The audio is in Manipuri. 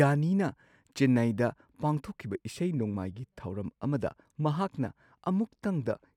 ꯌꯥꯟꯅꯤꯅ ꯆꯦꯟꯅꯥꯏꯗ ꯄꯥꯡꯊꯣꯛꯈꯤꯕ ꯏꯁꯩ-ꯅꯣꯡꯃꯥꯏꯒꯤ ꯊꯧꯔꯝ ꯑꯃꯗ ꯃꯍꯥꯛꯅ ꯑꯃꯨꯛꯇꯪꯗ